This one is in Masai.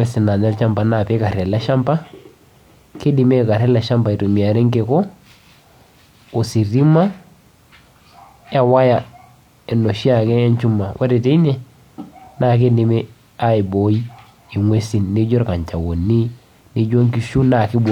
inguesi pemenya olchamba naa peikari ale ilchamba, keidim aikara ale ilchamba eitumiyari nkiku, ositima, ewaya enoshi ake enchuma, kore teine naa keidimi aibooi inguesin nijo ilkanjaoni, nijo inkishu naa keiboori